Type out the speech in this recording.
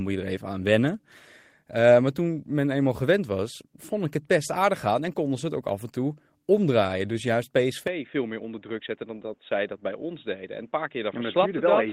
moet je er even aan wennen. maar toen men eenmaal gewend was, vond ik het best aardig gaan. En konden ze het ook af en toe omdraaien. Dus juist PSV veel meer onder druk zetten dan dat zij dat bij ons deden. En een paar keer dat verslapte dat.